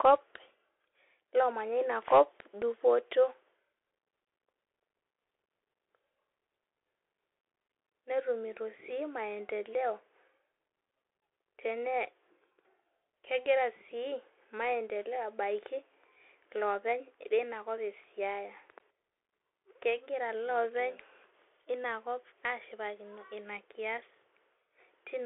enkop lomanya inakop dupoto netumito sii maendeleo, kegira si maendeleo abaki loopeny inakop esiaya kegira loopeny linakop asipakino ina kias